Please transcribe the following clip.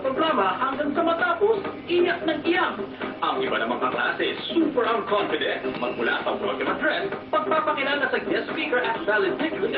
programa hanggang sa matapos, iyak ng iyak. Ang iba namang kaklase, super unconfident. Magmula sa program address, pagpapakilala sa guest speaker at valedictory